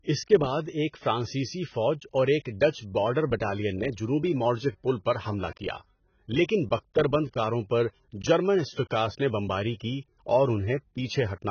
اس کے بعد ایک فرانسیسی فوج اور ایک اور ڈچ بارڈر بٹالین نے جنوبی مورڈجک پل پر حملہ کیا لیکن بکتر بند کاروں پر جرمن اسٹوکاس نے بمباری کی اور انہیں پیچھے ہٹنا